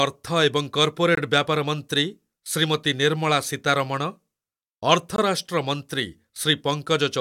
ଅର୍ଥ ଏବଂ କର୍ପୋରେଟ ବ୍ୟାପାର ମନ୍ତ୍ରୀ ଶ୍ରୀମତୀ ନିର୍ମଳା ସୀତାରମଣ, ଅର୍ଥ ରାଷ୍ଟ୍ର ମନ୍ତ୍ରୀ ଶ୍ରୀ ପଙ୍କଜ